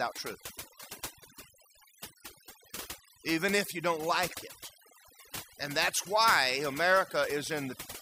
without truth even if you don't like it. And that's why America is in the,